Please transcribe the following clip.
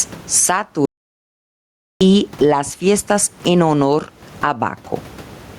Saturnales y las fiestas en honor a Baco.